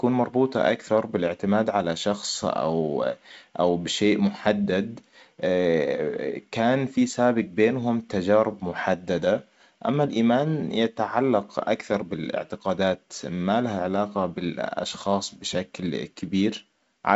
مربوطة أكثر بالإعتماد على شخص او- او بشيء محدد. كان في سابق بينهم تجارب محددة. اما الإيمان يتعلق اكثر بالإعتقادات ما لها علاقة بالأشخاص بشكل كبير.